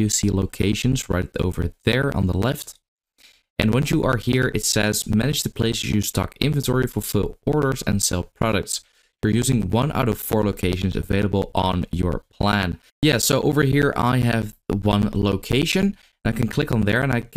you see locations right over there on the left. And once you are here, it says manage the places you stock inventory, fulfill orders and sell products. You're using one out of four locations available on your plan. Yeah, so over here I have one location. I can click on there and I